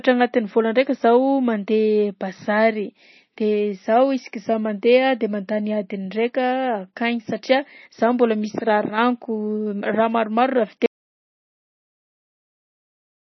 agnatin'ny vôlan-draika zaho mandeha bazary, de zaho isaka zaho mandeha de mandany adiny raika akagny satria zaho mbola misy raha raniko, raha maromaro raha vidiko